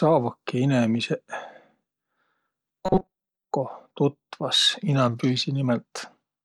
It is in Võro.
saavaki inemiseq kokko, tutvas, inämbüisi nimelt